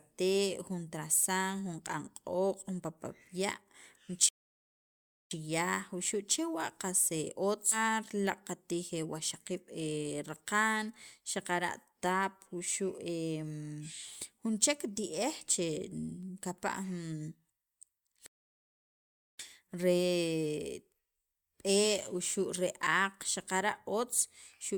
masate', jun trasan, jun q'an q'ooq', jun papa'y ya', jun chiyaaj wuxu' chewa' qas otz kar, qatij wajxaqiib' raqan xaqara' tap wuxu' jun chek ti'ej kajpa' jun re b'ee' wuxu' re aaq xaqara' otz xu'